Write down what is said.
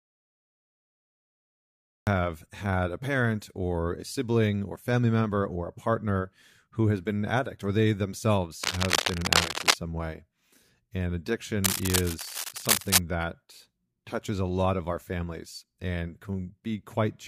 years, have had a parent or a sibling or family member or a partner who has been an addict, or they themselves have been an addict in some way. And addiction is something that touches a lot of our families and can be quite